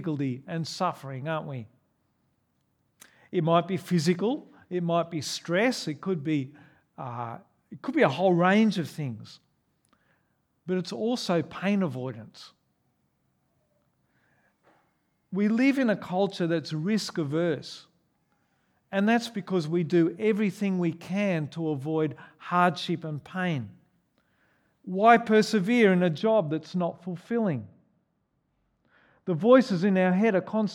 difficulty and suffering, aren't we? It might be physical, it might be stress, it could be, uh, it could be a whole range of things. But it's also pain avoidance. We live in a culture that's risk averse. And that's because we do everything we can to avoid hardship and pain. Why persevere in a job that's not fulfilling? The voices in our head are constantly